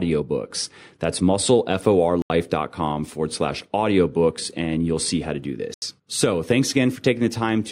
audiobooks. That's muscleforlife.com forward slash audiobooks, and you'll see how to do this. So thanks again for taking the time to